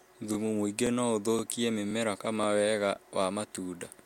Thumu mwingi no ũthũkie mĩmera kama wega wa matunda